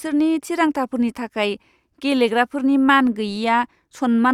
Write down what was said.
बिसोरनि थिरांथाफोरनि थाखाय गेलेग्राफोरनि मान गैयैया सन्मान